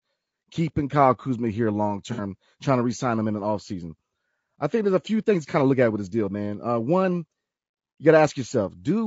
keeping Kyle Kuzma here long term, trying to re-sign him in an offseason. I think there's a few things to kind of look at with this deal, man. Uh, one, you got to ask yourself, do